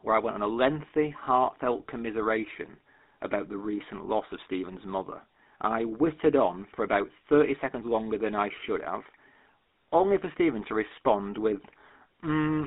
where I went on a lengthy, heartfelt commiseration about the recent loss of Stephen's mother. I whittered on for about 30 seconds longer than I should have only for Stephen to respond with, mm,